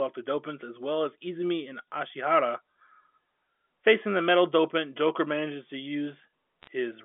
off the Dopants as well as Izumi and Ashihara, Facing the metal dopant, Joker manages to use his